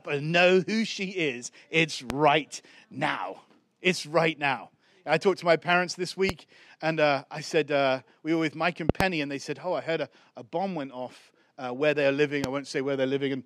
and know who she is, it's right now. It's right now. I talked to my parents this week, and uh, I said, uh, We were with Mike and Penny, and they said, Oh, I heard a, a bomb went off uh, where they're living. I won't say where they're living. And